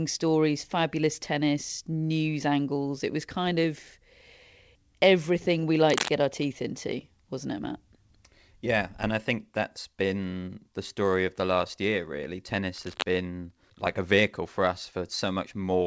stories, fabulous tennis, news angles. It was kind of everything we like to get our teeth into, wasn't it, Matt? Yeah, and I think that's been the story of the last year, really. Tennis has been like a vehicle for us for so much more